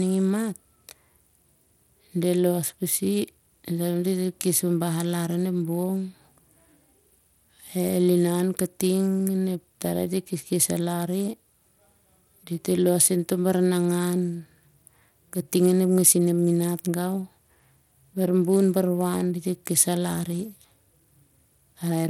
ning i mat. Del los pasi de wot del kes ubah alari on ep bong. El inan katingkai tarai dit el kes alari dit el los sen toh baranangan kating on ep ngasin ep minat gau. Bar bun bar wan dit el kes alari ep tarai